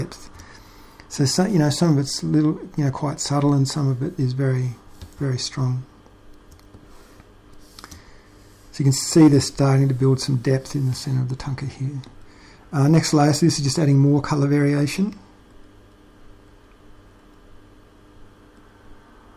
depth. So, so you know some of it's little you know quite subtle and some of it is very very strong. So you can see they're starting to build some depth in the center of the tunka here. Uh, next layer, so this is just adding more color variation.